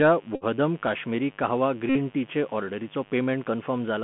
म्हज्या वहदम काश्मिरी काहवा ग्रीन टीचे ऑर्डरीचो पेमेंट कन्फर्म जाला?